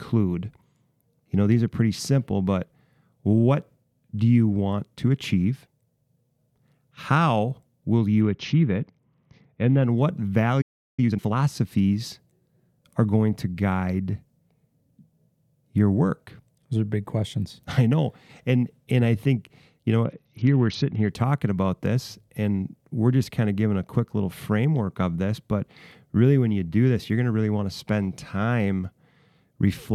include you know these are pretty simple but what do you want to achieve how will you achieve it and then what values and philosophies are going to guide your work those are big questions. I know. And and I think, you know, here we're sitting here talking about this and we're just kind of giving a quick little framework of this, but really when you do this, you're going to really want to spend time